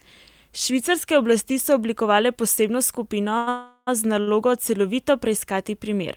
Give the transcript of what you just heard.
Švicarske oblasti so oblikovale posebno skupino z nalogo celovito preiskati primer.